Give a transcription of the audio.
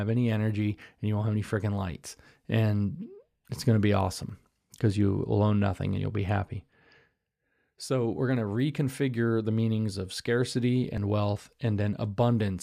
have any energy, and you won't have any freaking lights. And it's going to be awesome because you will own nothing and you'll be happy. So we're going to reconfigure the meanings of scarcity and wealth and then abundance